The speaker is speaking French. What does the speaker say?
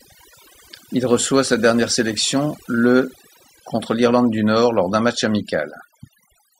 Il reçoit sa dernière sélection le contre l'Irlande du Nord, lors d'un match amical.